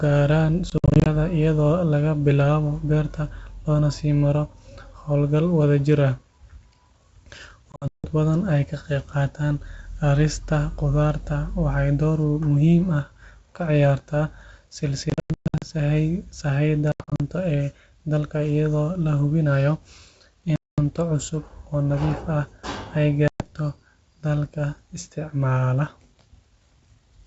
ugaaran suuqa, loogu naro howl gal jirta ah, door muhiim ah kaciyarta silsida saheeyfa.